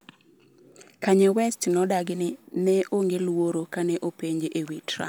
Kanye West nodagi ni ne onge luoro kane openje ewi Trump